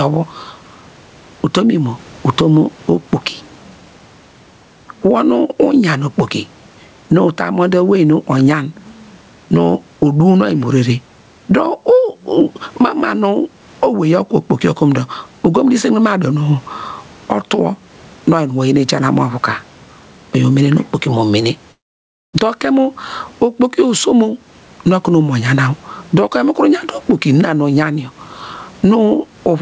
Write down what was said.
ovu, utum imo, utum okpoki, wor nu uyan okpoki nu uta mon de owei, nu oyan, nu uduw nor oyi mo rere dor ma ma nu owei yor okuw okpoki yor kum ugohn mu diesegne mu adu nu otuwo nu oyin nu wor ayin ijalam ovu ka oyor umene nu okpoki mo mene, dor kemu okpoki yor osom o okunu owei mo yana dor ukuru yan te okpoki ma nu oyan yor, nu uvun